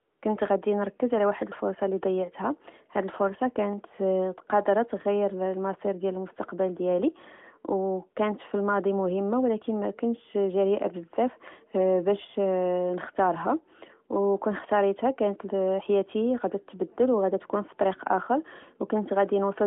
كنت غادي نركز على واحد الفرص اللي ضيعتها، هاد الفرصة كانت قادرا تغير المصير ديال المستقبل ديالي. وكانت فالماضي مهمة ولكن مكنتش جريئة بزاف باش نختارها، وكون ختارتها كانت حياتي غاد تبدل وغدي تكون في طريق آخر، و كنت غادي نوصل